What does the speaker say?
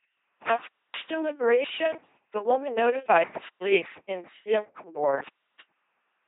After deliberation, the woman notified police in Silkeborg.